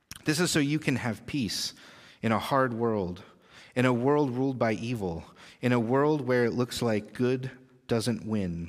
This is so you can have peace in a hard world, in a world ruled by evil, in a world where it looks like good doesn't win